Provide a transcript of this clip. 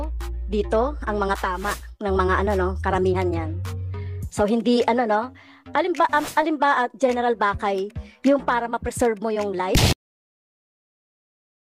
dito, ang mga tama ng mga ano, no, karamihan yan. So, hindi, ano, no, alimba, um, alimba, at ah, General Bakay, yung para ma-preserve mo yung life,